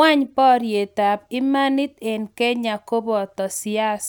weny, parietap imanit en Kenya kopato siasa